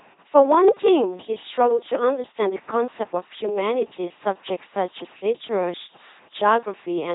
for one thing he struggled to understand the concept of humanities subjects such as literature geography and